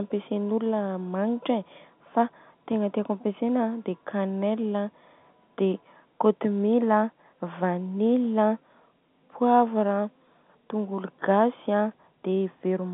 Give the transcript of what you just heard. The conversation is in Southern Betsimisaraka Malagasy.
ampiasaina olona magnitra e fa tegna tiako ampiasaina a dia kanellea, dia kôtimila a, vanille a, poivre an, tongolo gasy an dia vero